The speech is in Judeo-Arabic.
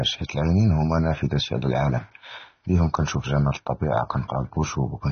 חִית הַעַיְנַיִן הוּם נַאפְדַּה נִשּוּף הַעָלַם, בִּיהוּם קִנְשּוּף גּ'מָאל הַטַּבִיעָה, קִנְקְרָא הַקְּתוּבִּים